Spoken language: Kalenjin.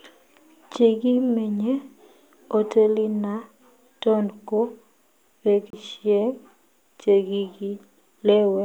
chegimenye otelinaton ko bengeisieg chegigilewen